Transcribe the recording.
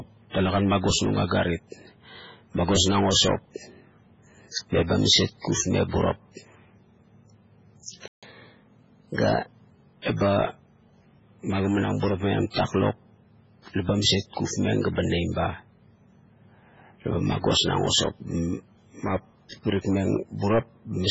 talakan magosmeng agarit magosnang o sop me ba mariet kufmeng burap ga eba migimanang burap maiam tatak lop laba maset kufkufmeng ga neim ba la ba magosmeng o sop. Laba mapipirikmeng burap. maset